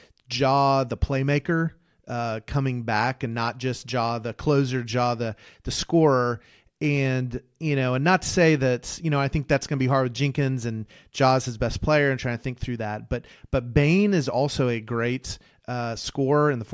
Ja, the playmaker, uh, coming back, and not just Ja, the closer, Ja, the the scorer. And you know, and not to say that you know, I think that's going to be hard with Jenkins and Jaws his best player, and trying to think through that. But but Bane is also a great uh, score in the